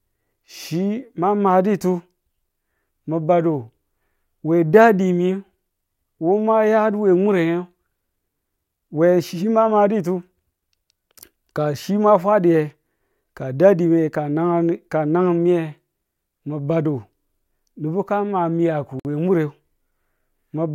chi mamaditu mi badu we dadime wu ma yadu we mureye we chi ma maditu ka chi ma fwadiye ka dadiye ka nangang ka nangang me ye mi badu nubu ka ma miyaku we mure mi